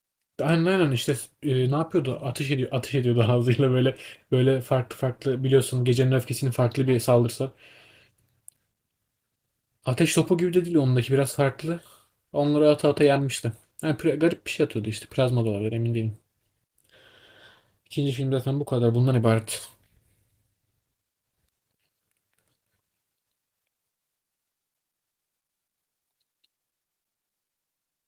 Aynen aynen işte e, ne yapıyordu? Ateş ediyor, ateş ediyordu ağzıyla böyle böyle farklı farklı biliyorsun gecenin öfkesinin farklı bir saldırısı. Ateş topu gibi de değil ondaki biraz farklı. Onları ata ata yenmişti. Yani pri- garip bir şey atıyordu işte plazma da olabilir emin değilim. İkinci film zaten bu kadar bundan ibaret.